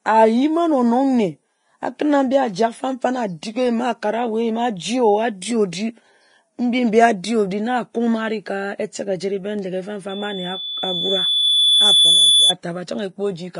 a yim a-nor nong nne akǝnna mbi fan-fan ajak akara mbi eyim e dim a-jie-o, a di-o-di, mbi, mbi a-di-o-di na akuk ma a ri ka Bendeghe, ka etek ejit-re ma ane a-gura a-taba a-fon-na nti a-taba, chang ekpo-ji